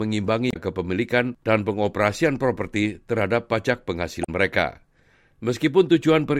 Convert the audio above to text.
mengimbangi kepemilikan dan pengoperasian properti terhadap pajak penghasilan mereka Meskipun tujuan